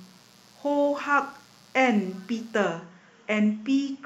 Ho Hak Ean Peter and P